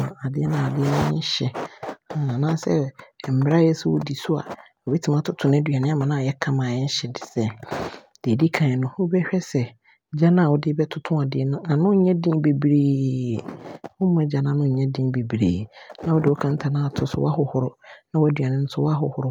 a adeɛ no ɛnhye die anaaa sɛ mmra a ɔwɔ sɛ bi di so a ɔbɛtumi aatoto n’aduane no ɔbɛyɛ kama a ɔnhye de sɛ, deɛ ɔdikan no, wobɛhwɛ sɛgya no a wode eebɛtoto adeɛ no ano nnyɛ den bebree na wode wo Kanta no aato so na waahohoro na w’aduane he nso na waahohoro